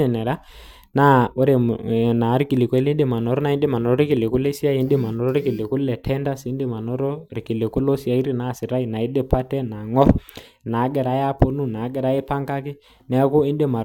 nera naa ore irkiliku lidim anoto naa edim anoto irkiliku lee siai edim anoto irkiliku lee tenders edim anoto irkiliku loo siatin naa sitai naidipate naagirai aipangaki neeku edim